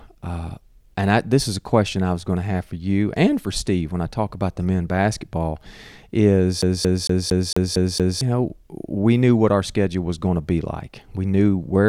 uh, and I, this is a question I was going to have for you and for Steve when I talk about the men basketball is you know we knew what our schedule was going to be like we knew where